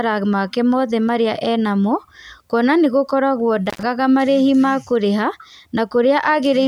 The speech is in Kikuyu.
make mothe marĩa enamo. Kuona nĩ gũkoragwo ndagaga marĩhi ma kũrĩha, na kũrĩa agĩrĩirwo